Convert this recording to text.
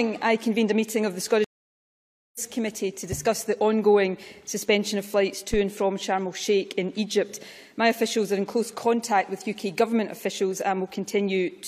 I convened a meeting of the Scottish Committee to discuss the ongoing suspension of flights to and from Sharm el-Sheikh in Egypt. My officials are in close contact with UK Government officials and will continue